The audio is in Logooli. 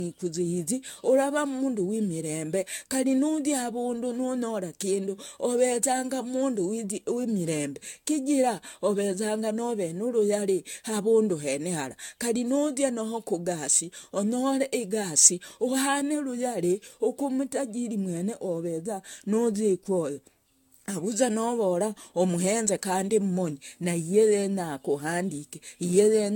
mwikaziizi uvara mundu wimirembe kari nuzia havundu nonyorakindu ovezanga mundu wimirenambe kijira ovezanga nove nuruyari havundu henehara karinuzia nohokugasi, onyore igasi uhane uruyari kumtajiri mwene ooveza nuzyiku oyo navuza novora umhenze kandi mmoni naye yenya akuhandike, ye yenya